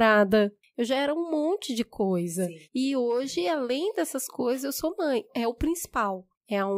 namorada. Eu já era um monte de coisa. Sim. E hoje, além dessas coisas, eu sou mãe. É o principal. É